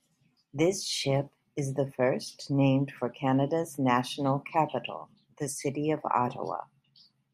This ship is the first named for Canada's national capital, the City of Ottawa.